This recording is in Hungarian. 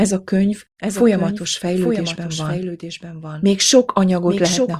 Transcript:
Ez a könyv folyamatos fejlődésben van. Még sok